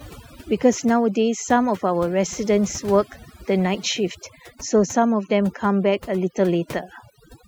because nowadays some of our residents work the night shift so some of them come back a little later